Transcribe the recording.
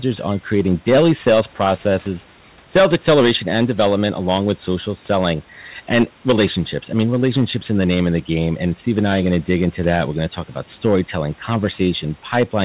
on creating daily sales processes sales acceleration and development, along with social selling and relationships. I mean, relationships in the name of the game. And Steve and I are going to dig into that. We're going to talk about storytelling, conversation, pipeline